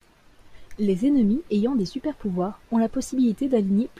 Les ennemis ayant des supers-pouvoirs ont la possibilité d'aligner